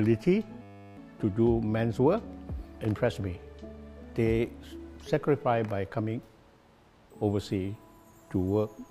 ability to do men's work impressed me. They sacrificed by coming overseas to work